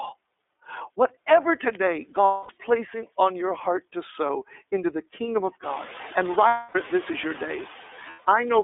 all. Whatever today God placing on your heart to sow into the kingdom of God, and right at This Is Your Day, I know